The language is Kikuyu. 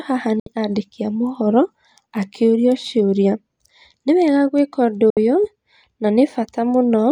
haha andĩki a mohoro akĩũrio ciũria, Nĩ wega gwĩka ũndũ ũyũ na nĩ bata mũno